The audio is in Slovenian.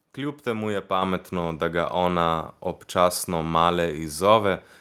Kljub temu je pametno, da ga ona občasno male izzove,